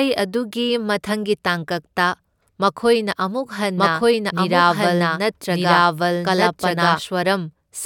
ꯑꯗꯨꯒꯤ ꯃꯊꯪꯒꯤ ꯇꯥꯡꯀꯛꯇ, ꯃꯈꯣꯏꯅ ꯑꯃꯨꯛ ꯍꯟꯅ ꯅꯤꯔꯥꯚꯜ ꯅꯠꯇ꯭ꯔꯒ ꯀꯂꯄꯅꯥꯁ꯭ꯋꯥꯔꯝ